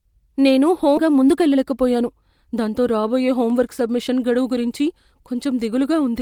నేను హోంవర్క్ ముందుకెళ్ళలేకపోయాను, దాంతో రాబోయే హోంవర్క్ సబ్మిషన్ గడువు గురించి కొంచెం దిగులుగా ఉంది.